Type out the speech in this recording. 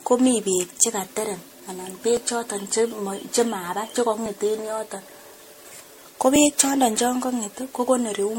komi bek che katerem anan beek choto chemaba che kong'et en yoto. Kobek choto che kong'et kogonori